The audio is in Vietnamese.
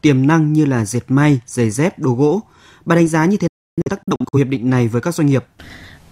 tiềm năng như là dệt may, giày dép, đồ gỗ. Bà đánh giá như thế nào về tác động của hiệp định này với các doanh nghiệp?